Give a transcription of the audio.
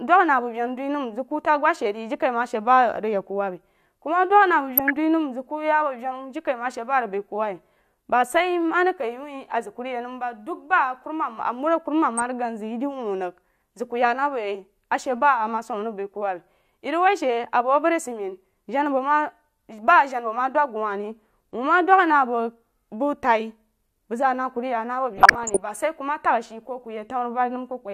dəg na bəg venu dui nəm zəg ku təg ba she re jirikaiməg ashe ba rig yəg ku wahhi ku ma dəg na bəg venu dui nəm zəg ku ya bu venu jirikaiməng a she ba rig baí ku wabhi ba sah mari kaí a zəg ku rig yak ku rig yak nəm ba dəg ba kurumam ma amud a kurumam ma ríg gag zəg ye wuu wu rig zəg ku ya. Na bu ye ba masaməng rig bai ku wube ye rig wah she a bu auəri sad men jana bəg ma ba jana bəg ma dəg bəg wah re wun ma dəg na bəg bu tai bəg bəg wah re wuu ma dəg na bəg bu tai bəg zaa na ku rig ya na bu be wa re ba sai ku ma tag ashe koku yəg taububari nəm ko ku